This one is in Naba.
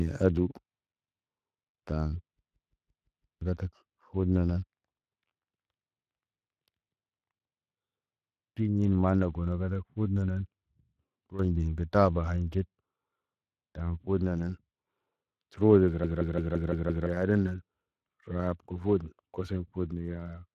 ni adu. Taan gatak foot na nan? Piɲi maan na got na gatak, foot na nan? Pəro ndeŋg ge taba haɲi cet, taŋg od na nan? Tərə gərahab, ziya hada nan? Fəraap kə fərod, kosiɲ kod na yaa.